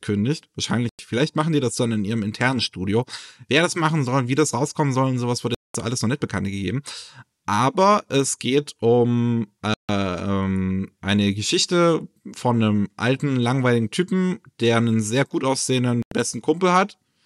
angekündigt. Wahrscheinlich, vielleicht machen die das dann in ihrem internen Studio. Wer das machen soll, wie das rauskommen soll und sowas wird jetzt alles noch nicht bekannt gegeben. Aber es geht um äh, ähm, eine Geschichte von einem alten, langweiligen Typen, der einen sehr gut aussehenden besten Kumpel hat.